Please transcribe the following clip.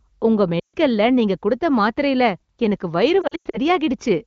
உங்க மெடிக்கல்ல நீங்க கொடுத்த மாத்திரைல எனக்கு வயிறு வலி சரியாயிடுச்சு.